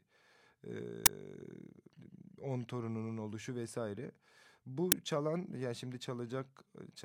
on torununun oluşu vesaire. Bu çalan, yani şimdi çalacak